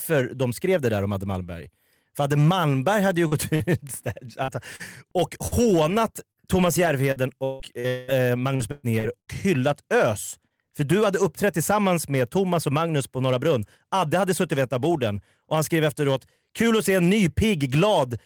de skrev det där om Adde Malmberg. För Adde Malmberg hade ju gått ut alltså, och hånat Thomas Järvheden och eh, eh, Magnus Betnér och hyllat ÖS. För du hade uppträtt tillsammans med Thomas och Magnus på Norra Brunn. Adde hade suttit vid ett av borden och han skrev efteråt “Kul att se en ny, pigg, glad,